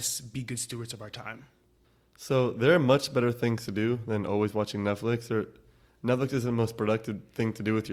us be good stewards of our time? So there are much better things to do than always watching Netflix or Netflix isn't the most productive thing to do with your